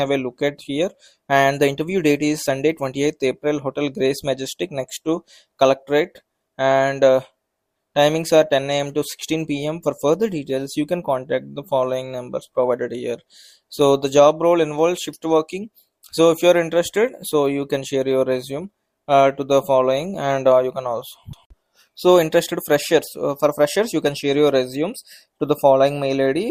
have a look at here and the interview date is sunday 28th april hotel grace majestic next to collectorate and uh, Timings are 10 a.m. to 16 p.m. For further details, you can contact the following numbers provided here. So the job role involves shift working. So if you're interested, so you can share your resume uh, to the following and uh, you can also so interested freshers uh, for freshers you can share your resumes to the following mail id